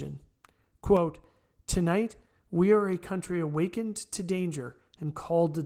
Quote, Tonight, we are a country awakened to danger and called to